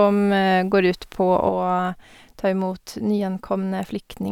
Som går ut på å ta imot nyankomne flyktninger.